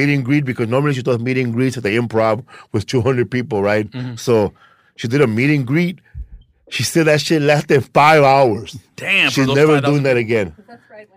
and greet because normally she does meet and greets at the improv with 200 people, right? Mm-hmm. So she did a meet and greet. She said that shit lasted five hours. Damn. She's never doing that again.